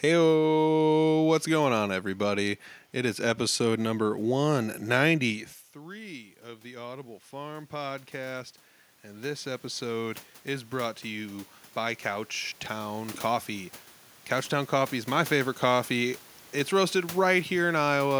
Hey, what's going on, everybody? It is episode number 193 of the Audible Farm Podcast, and this episode is brought to you by Couchtown Coffee. Couchtown Coffee is my favorite coffee. It's roasted right here in Iowa